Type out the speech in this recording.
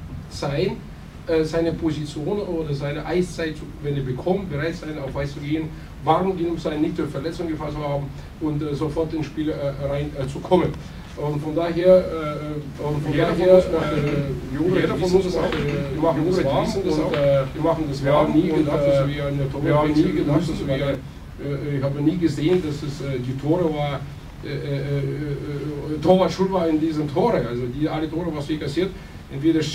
sein, äh, seine Position oder seine Eiszeit, wenn er bekommt, bereit sein, auf Eis zu gehen, warm genug sein, nicht durch Verletzung gefasst haben und äh, sofort ins Spiel äh, rein äh, zu kommen. Und von daher, äh, jeder von uns macht äh, Jüngere, die wissen das auch, die machen das warm und wir haben nie gedacht, dass wir einen Torwart wechseln müssen, weil er, äh, ich habe nie gesehen, dass es äh, die Tore war, äh, Torwart schuld war in diesen Tore. Also die alle Tore, was wir kassiert, entweder